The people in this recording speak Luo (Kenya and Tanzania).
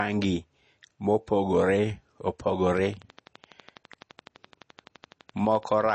rangi' mopogore opogore, moko